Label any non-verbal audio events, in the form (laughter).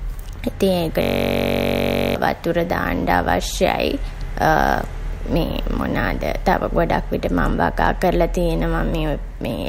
ඉතින් ඒක වතුර දාන්ඩ අවශ්‍යයි. (hesitation) මොනාද තව ගොඩක් විට මම වගා කරලා තියනවා මේ